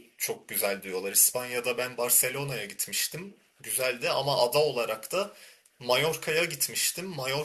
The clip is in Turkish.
çok güzel diyorlar. İspanya'da ben Barcelona'ya gitmiştim. Güzeldi ama ada olarak da Mallorca'ya gitmiştim. Mallorca